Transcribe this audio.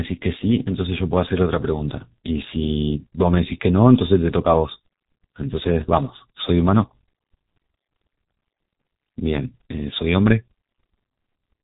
decís que sí, entonces yo puedo hacer otra pregunta. Y si vos me decís que no, entonces te toca a vos. Entonces, vamos, soy humano. Bien, Eh, soy hombre,